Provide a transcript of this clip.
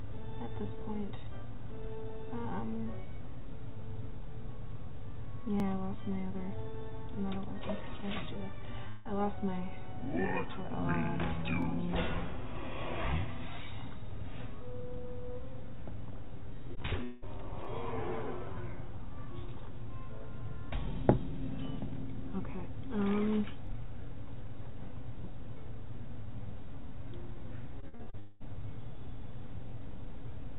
at this point. Um... Yeah, I lost my other. i just do this. I lost my. What we do.